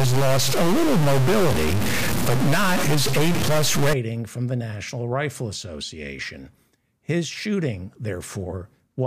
has lost a little mobility, but not his A plus rating from the National Rifle Association. His shooting, therefore,